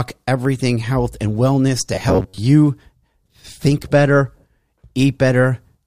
everything health and wellness to help you think better, eat better,